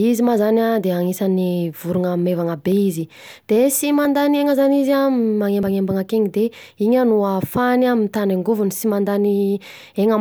izy ma zany an de anisan’ny vorona maivana be izy, de sy mandany aina zany izy an magnembagnembana akeny, de iny no afahany an mitana i angovony sy mandany aina